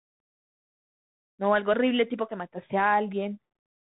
no algo horrible tipo que mataste a alguien